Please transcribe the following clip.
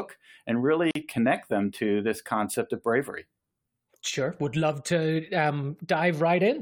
and really connect them to this concept of bravery. Sure, would love to um, dive right in.